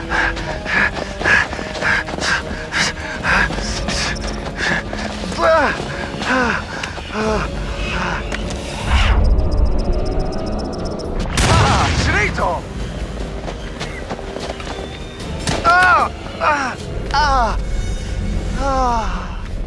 A, szryj to! A, a, a, a,